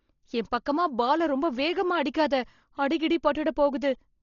என் பக்கமா பால ரொம்ப வேகமா அடிக்காத. அடிகிடி பட்டுட போகுது.